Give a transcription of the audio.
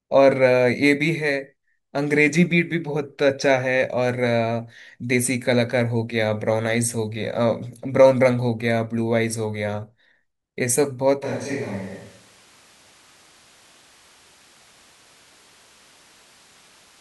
और अ, ये भी है अंग्रेजी बीट भी बहुत अच्छा है और अ, देसी कलाकार हो गया ब्राउन आइज हो गया ब्राउन रंग हो गया ब्लू आइज हो गया ये सब बहुत अच्छे गाने हैं